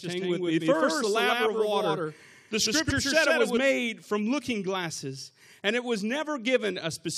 just hang with me. First, the laver of water. The scripture said it was made from looking glasses, and it was never given a